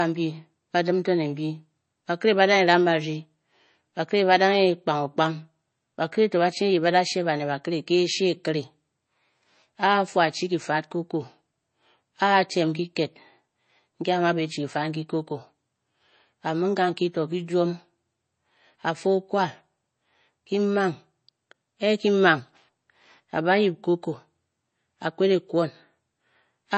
kambi ba dim to ne mbyi, bakire ba da ram ba rdyi, bakire to ba danghe kpang okpang, bakire to ba ching e yip ba da she baned bakire ke eshie ekire a a fu achi kifad koko a a-tiem kiked nki a mu ba e chi kifad nkikoko, a ming ganki to ki juom a fe okwa ki mang e ki mang a ba yip koko a kped e kwon, a